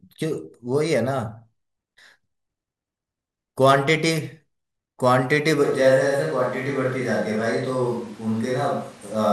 क्यों वही है ना क्वांटिटी क्वांटिटी जैसे जैसे क्वांटिटी बढ़ती जाती है भाई तो उनके ना आ,